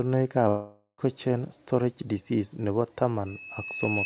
kabarunoikab Gycogen storage disease nebo taman ak somok.